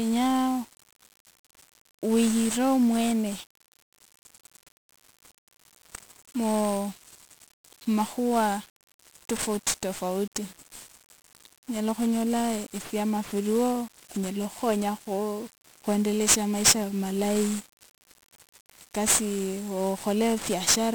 kenya wiire omwene moo makhuwa tofauti tofauti, onyala khunyola efiama filio finyala khukhukhonyakho khwendelesia maisha malayi, ikasi okhole fiashara